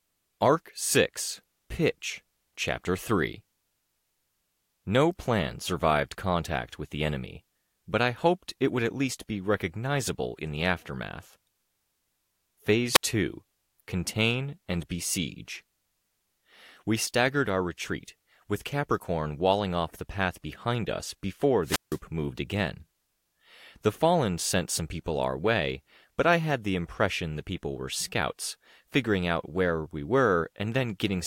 Arc 6 Pitch, Chapter 3 No plan survived contact with the enemy, but I hoped it would at least be recognizable in the aftermath. Phase 2 Contain and Besiege. We staggered our retreat, with Capricorn walling off the path behind us before group moved again. The Fallen sent some people our way, but I had the impression the people were scouts, figuring out where we were and then getting